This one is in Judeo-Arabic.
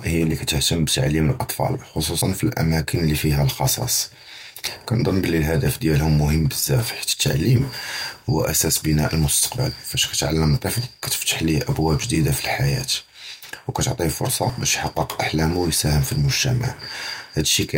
הִיָּא אֶלִי כַתִּתְעַתֵּם בְּתַעְלִים אֶל-אֻלְדַּאן, חֻסוּסָּא פִי אֶל-אַמָאקִין אֶלִי פִיהָ אֶל-חַסַּאס. כַנִּצַּנּ בְּלִי אֶל-הַדַּפְּדָּא דִיָּאלְהוּם מֻחִים בְּזַבַּא, חִית אֶל-תַּעְלִים הִוּא אֶסָּאס בִּנַּאא אֶל-מֻסְתַקְבַּל. פִיּש כַתְּעַלֵּם טִּפְל כַּתִּפְתַּח לוּ אַבּוּאב גְּדִידָה פִי אֶל-חַיָּاة, וְכַתְּעְטִינִה פְרְסָה בַּּשּׁ יַחְקִּיק אַחְלָמוּ וְיַסְהַאם פִי אֶל-מֻגְתָּמַע. הַדִּיּ